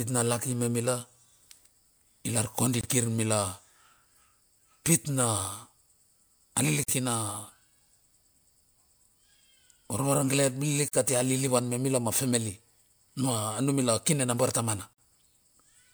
pit na laki me mila i lar kondi kir mila pit na a lilikina, varava argelep liklik atia lilivan me mila mafamili. Ma numila kine na bartamana.